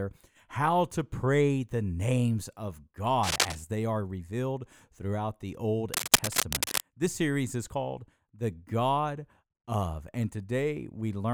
how to pray the names of God as they are revealed throughout the Old Testament. This series is called The God of. And today we